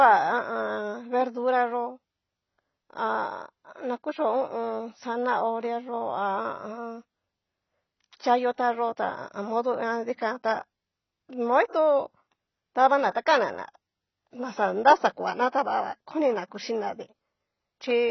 kuá verdura yó, ha nakuxhio ho o on. zanahoria yo'o ha a an. chayota yo'o ta modo nguan dikan tá noi tu nadana tá kanná ná naxanra xakuana tavava konina kuchina deen, chí